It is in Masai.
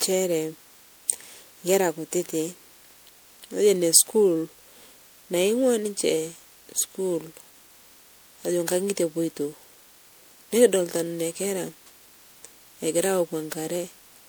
nchere nkera kutitii metejo ne school naing'ua ninshe school matejo nkang'ite epoitoo nikidoltaa nenia kera egira awok nkaree